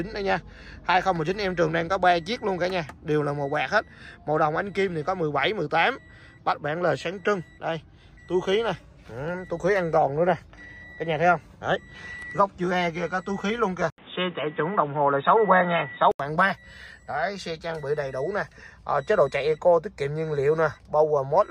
đó nha 2019 em trường đang có 3 chiếc luôn cả nha đều là màu bạc hết màu đồng ánh kim thì có 17 18 bắt bạn lời sáng trưng đây túi khí nè ừ, túi khí an toàn nữa nè cái nhà thấy không đấy góc chữ E kia có túi khí luôn kìa xe chạy chuẩn đồng hồ là 63 ngàn 6 vạn 3 đấy xe trang bị đầy đủ nè à, chế độ chạy eco tiết kiệm nhiên liệu nè bao gồm mốt